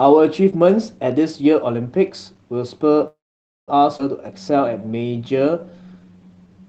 our achievements at this year Olympics will spur us to excel at major